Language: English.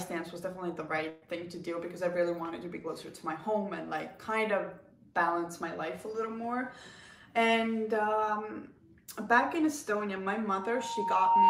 dance was definitely the right thing to do because I really wanted to be closer to my home and like kind of balance my life a little more. And um, back in Estonia, my mother she got me